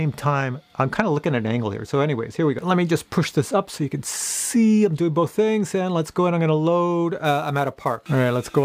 time. I'm kind of looking at an angle here. So anyways, here we go. Let me just push this up so you can see I'm doing both things, and let's go and I'm going to load. Uh, I'm at a park. All right, let's go